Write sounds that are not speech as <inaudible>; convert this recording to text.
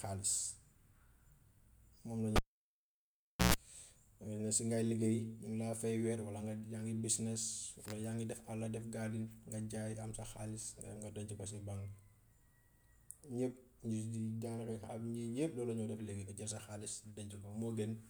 xaalis moom lañuy <noise> xam nga ne si ngay liggéey ñu ngi lay fay weer walla nga yaa ngi business foofu le yaa ngi def àlla def guardian nga jaay am sa xaalis, nga dem nga denc ko si banque. Ñëpp ñu si daanaka àdduna yi ñëpp loolu lañoo def léegi nga jël sa xaalis denc ko moo gën